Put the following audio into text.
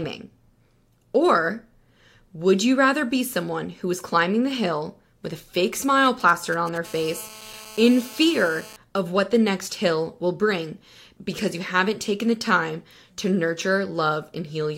Or would you rather be someone who is climbing the hill with a fake smile plastered on their face in fear of what the next hill will bring because you haven't taken the time to nurture, love, and heal